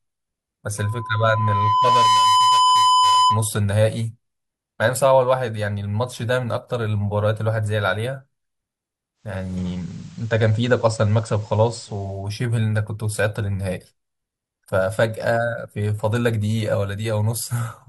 بس الفكرة بقى ان القدر ما انصفكش في في نص النهائي مع ان بصراحة هو الواحد يعني الماتش ده من اكتر المباريات الواحد زعل عليها يعني انت كان في ايدك اصلا المكسب خلاص وشبه انك كنت وصعدت للنهائي ففجأة في فاضل لك دقيقة ولا دقيقة ونص